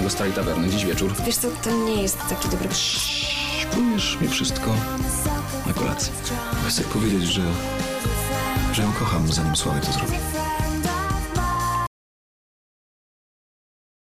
do Starej Tawerny dziś wieczór. Wiesz co, to nie jest taki dobry... Powiesz mi wszystko na kolację. Chcę powiedzieć, że, że ją kocham, zanim Sławek to zrobi.